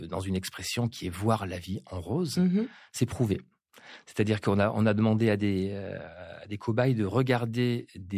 euh, dans une expression qui est voir la vie en rose, mhm. c'est prouvé. C'est-à-dire qu'on a, on a demandé à des, euh, des cobayes de regarder